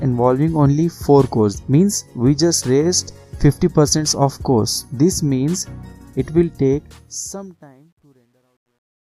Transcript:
involving only 4 cores means we just raised 50% of cores this means it will take some time to render out your things